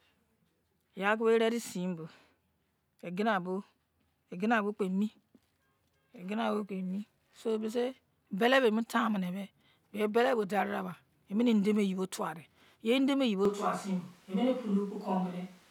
ofai kibo readie sin bo, eyina bo kpe emi eyina bo kpe emi, so bisi bele bon emo taimu nai bai, emine edemo yibo towadei, edemoyibo tuwasin bo, emine pulu kpo kou bodei,